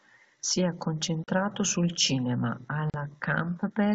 Si è concentrato sul cinema alla Campbell